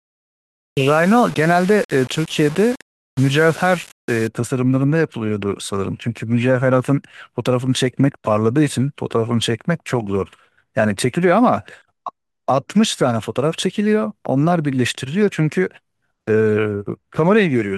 Rhino genelde e, Türkiye'de mücevher e, tasarımlarında yapılıyordu sanırım. Çünkü mücevheratın fotoğrafını çekmek parladığı için fotoğrafını çekmek çok zor. Yani çekiliyor ama 60 tane fotoğraf çekiliyor. Onlar birleştiriliyor çünkü e, kamerayı